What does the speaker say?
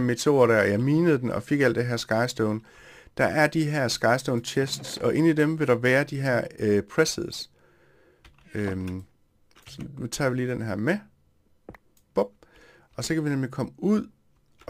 meteor der, jeg minede den og fik alt det her skystone, der er de her skystone chests, og inde i dem vil der være de her øh, presses. Øhm, så nu tager vi lige den her med. Bop. Og så kan vi nemlig komme ud og